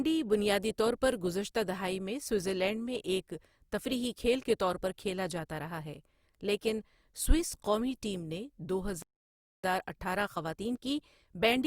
bandy بنیادی طور پر گزشتہ دہائی میں سوئٹزرلینڈ میں ایک تفریحی کھیل کے طور پر کھیلا جاتا رہا ہے، لیکن سوئس قومی ٹیم نے دو ہزار اٹھارہ خواتین کی بینڈی